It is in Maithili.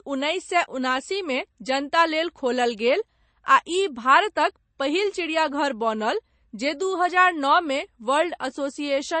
उन्नैस सए उनासी मे जनता लेल खोलल गेल आ ई भारतक पहिल चिड़ियाघर बनल जे दू हजार नओ मे वर्ल्ड एसोसिएशन